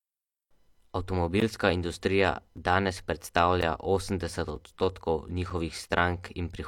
Avtomobilska industrija danes predstavlja osemdeset odstotkov njihovih strank in